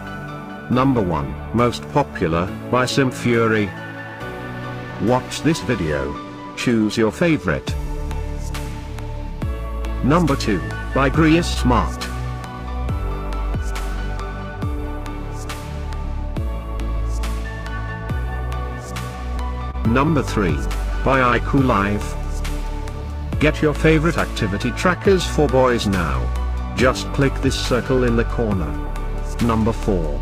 Number 1, Most Popular, by Fury. Watch this video. Choose your favorite. Number 2, by GreaSmart. Number 3, by IQ Live. Get your favorite activity trackers for boys now. Just click this circle in the corner. Number 4,